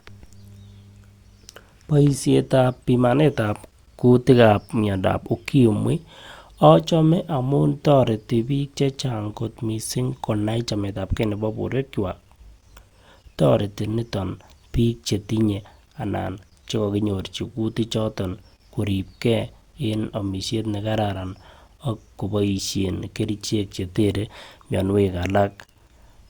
Boishetab pimanetab kutik ab miondap Ukimwi ochome amun torati bik chechang konai chametabgee nebo borwek kwak. Toreti niton bik chetinye ana chekokinyorchi kutik chuton koribgee en omishet nekararan ak koboishen kerichek chetere mionwek alak